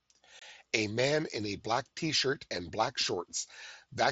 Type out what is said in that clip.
A man in a black tshirt and black shorts